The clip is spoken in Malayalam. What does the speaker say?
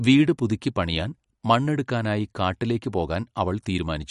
വീട് പുതുക്കിപ്പണിയാൻ, മണ്ണെടുക്കാനായി കാട്ടിലേക്ക് പോകാൻ അവൾ തീരുമാനിച്ചു.